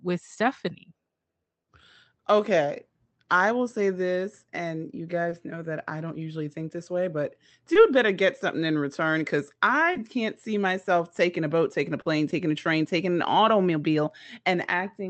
with Stephanie. Okay. I will say this, and you guys know that I don't usually think this way, but dude better get something in return because I can't see myself taking a boat, taking a plane, taking a train, taking an automobile, and acting